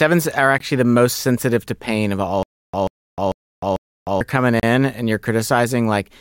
sevens are actually the most sensitive to pain of all you're coming in and you're criticizing, like,